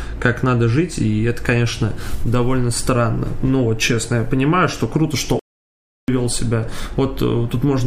как надо жить, и это, конечно, довольно странно. Но, честно, я понимаю, что круто, что привел себя. Вот э, тут можно